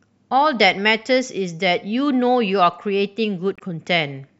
all that matters is that you know you're creating good content